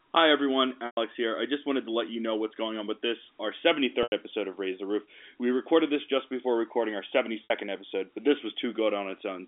Hi everyone, Alex here. I just wanted to let you know what's going on with this, our 73rd episode of Rays the Roof. We recorded this just before recording our 72nd episode, but this was too good on its own,